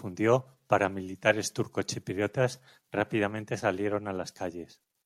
difundió, paramilitares turcochipriotas rápidamente salieron a las calles.